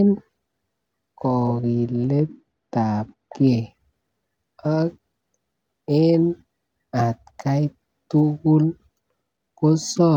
kokiletabgee ak en atgai tukul kosir